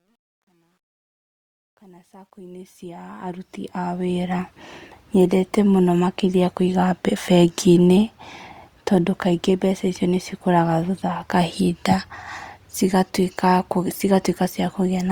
kana sacco-inĩ cia aruti a wĩra. Nyendete mũno makĩria kũiga bengi-inĩ tondũ kaingĩ mbeca icio nĩ cikũraga thutha wa kahinda, cigatuĩka cia kũgĩa na